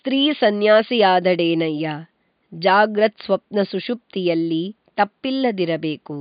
ಜಾಗ್ರತ್ಸ್ವಪ್ನಸುಷುಪ್ತಿಯಲ್ಲಿ ತಪ್ಪಿಲ್ಲದಿರಬೇಕು